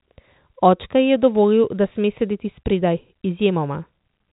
Očka ji je dovolil, da sme sedeti spredaj, izjemoma.